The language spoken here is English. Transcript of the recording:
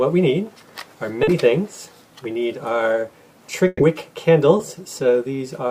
what we need are many things. We need our trick wick candles. So these